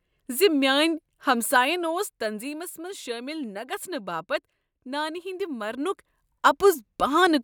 ز میٲنۍ ہمساین اوس تنظیمس منٛز شٲمل نہ گژھنہٕ باپت نانہِ ہٕنٛدِ مرنک اپُز بہانہٕ